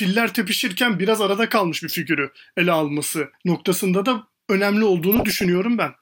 filler tepişirken biraz arada kalmış bir figürü ele alması noktasında da önemli olduğunu düşünüyorum ben.